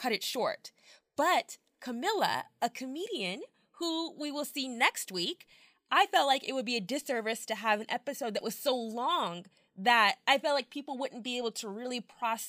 cut it short. But Camilla, a comedian who we will see next week, I felt like it would be a disservice to have an episode that was so long that I felt like people wouldn't be able to really process